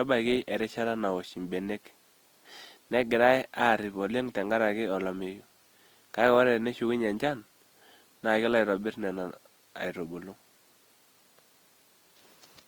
ometabaiki erishata nawosh imbenek negirai aarip oleng tenkaraki olameyu, kake ore teneshukunyie enchan naa kelo aitobirr nena aitubulu.